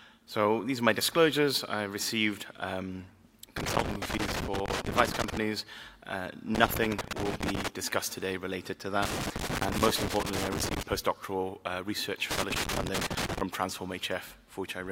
So these are my disclosures. I received um, consulting fees for device companies. Uh, nothing will be discussed today related to that. And most importantly, I received postdoctoral uh, research fellowship funding from Transform HF, for which I